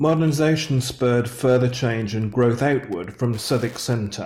Modernization spurred further change and growth outward from Southwick Center.